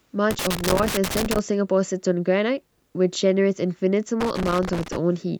much of north and central Singapore sits on granite which generates infinitesimal amounts of its own heat